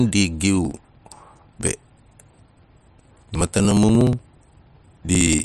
di giu, be, ma tana mumu di,